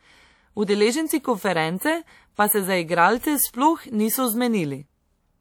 Udeleženci konference pa se za igralce sploh niso zmenili.